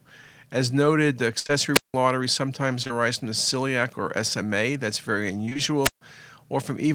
As noted, the accessory arteries sometimes arise from the celiac or SMA. That's very unusual, or from even